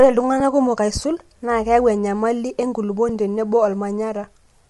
iltunganak kumok aisul naa keyau enyamali enkuluponi tenebo olmanyara.